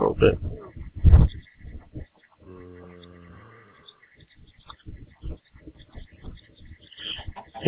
for a bit.